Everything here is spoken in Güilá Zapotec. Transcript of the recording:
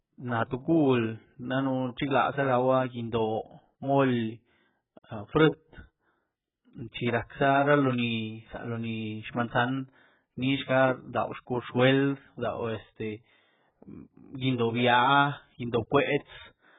Náh túguúl, rchiglaza rauwa gyíndoó, mooly, fryiety, chi rac'zaa ra lonì, za lonì xmanzan nizhgah rdau xcuz zhueld, este em gyíndoó biaá, gyíndoó bcuetz,